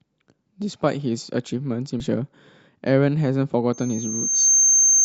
despite his achievements in Malaysia Aaron hasn't forgotten his roots